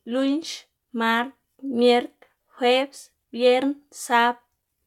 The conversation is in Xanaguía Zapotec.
lunx, mart, mierk, juebs, biern, sabad.